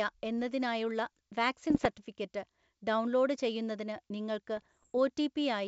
എന്നതിനായുള്ള vaccine certificate download ചെയ്യുന്നതിന് നിങ്ങൾക്ക് ഒ റ്റി പി ആയി